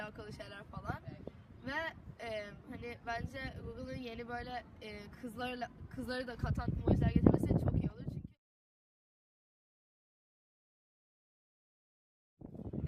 alakalı şeyler falan. Evet e, hani bence Google'ın yeni böyle e, kızlarla kızları da katan emojiler getirmesi çok iyi olur çünkü